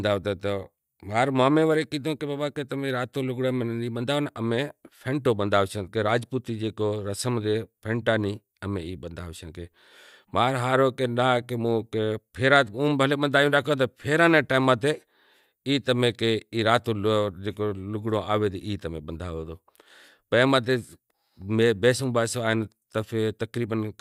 بندھاوتا ماں رے مامے کیدہو کہ تاں ناں لگڑے نی جگا پھینٹو بدھاوشاں راجپوتاں نی رسم کرشاں ماں رو ہاہرو کہے ہوے بھلیں باندھو پنڑ پھیرے رے ٹیماں متھے ای لگڑو تمیں بندھیا میں ماتھے تقریبن